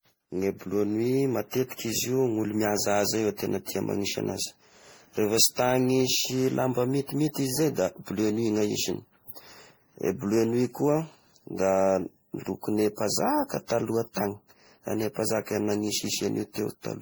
Ny bleu nuit matetiky izy io ny olo mihazahaza io tegna tia magnisy agnazy, rehefo sy ta agnisy lamba mintiminty izy zay da bleu nuit ny ahisiny, a bleu nuit koa da lokon'ny mpanzaka taloha tany, any mpazaka nanisihisy an'io teo